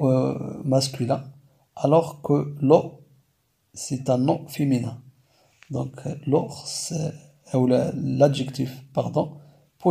masculin alors que l'eau c'est un nom féminin. Donc l'eau c'est l'adjectif pardon